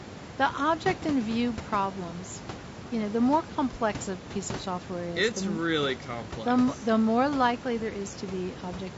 the object and view problems. You know, the more complex a piece of software is, it's m- really complex. The, m- the more likely there is to be object